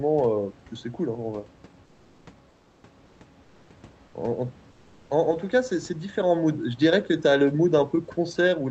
d'instruments, euh, plus c'est cool. hein, en vrai. En, en- en tout cas, c'est c'est différents moods. Je dirais que tu as le mood un peu concert où